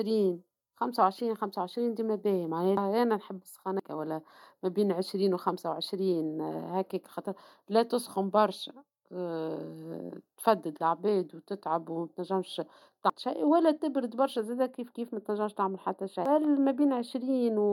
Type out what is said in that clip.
وعشرين ، خمسة وعشرين ديما باهية ، أنا نحب السخانة هكاكا مابين عشرين وخمسة وعشرين ، هكاكا خاطر لا تسخن برشا فدك العباد وتتعب ومتنجمش تعمل حتى شي ، ولا تبرد برشا زادة كيف متنجمش تعمل حتى شي مابين عشرين